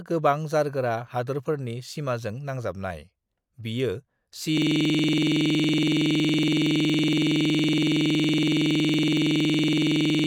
गोबां जारगोरा हादोरफोरनि सिमाजों नांजाबनाय; बियो चिन,